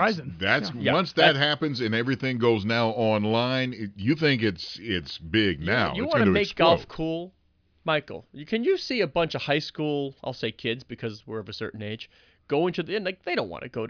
Verizon. That's yeah. once that, that, happens and everything goes now online. It, you think it's it's big now? You, you want to make explode. golf cool, Michael? You, can you see a bunch of high school, I'll say kids because we're of a certain age, go into the like they don't want to go